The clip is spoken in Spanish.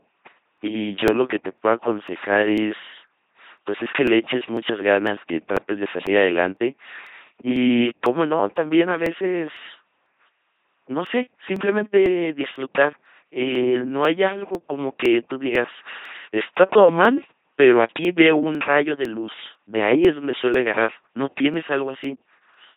Y yo lo que te puedo aconsejar es, pues es que le eches muchas ganas, que trates de salir adelante. Y cómo no, también a veces no sé, simplemente disfrutar. Eh, no hay algo como que tú digas, está todo mal, pero aquí veo un rayo de luz. De ahí es donde suele agarrar. ¿No tienes algo así?